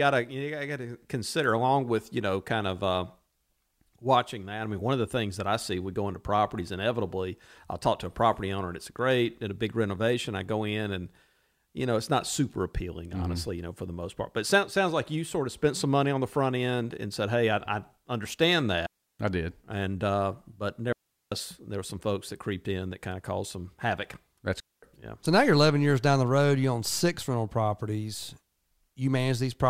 gotta you gotta consider along with you know kind of. Uh, watching that, I mean, one of the things that I see we go into properties inevitably. I'll talk to a property owner and it's great, did a big renovation. I go in and you know, it's not super appealing, mm-hmm. honestly, mm-hmm. you know, for the most part. But it sounds sounds like you sort of spent some money on the front end and said, "Hey, I, I understand that." I did, and uh, but nevertheless, there were some folks that creeped in that kind of caused some havoc. That's correct. Yeah. So now you're 11 years down the road. You own six rental properties. You manage these